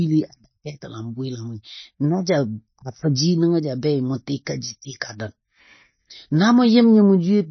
bwili a daa ketəlam bwɨlamoi, na ja a fəji nəngɔ ja bei mʊ tika ji tika nən. Na mʊ yɨm nyo mʊ jwiyebɔ